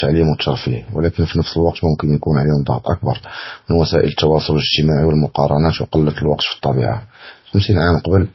לִלְתַּעְלִים וְאֵל-תַּרְפִּיָּה, וְלָקִין בְּנְּפְס הַזְּמַן יִכַּדַּר יִקוּן עֲלֵיהֶם דַּחַק אַקְבַּר, מִן וְסַאיְל אֶל-תַּוְاصּוּל אֶל-אִגְ'טִמַעִי וְאֶל-מֻקַארְנַאת וְקַלַּת אֶל-זְּמַן פִי אֶל-טַּבִּיַּעָה, חַמְסִין עָאם קַבְּל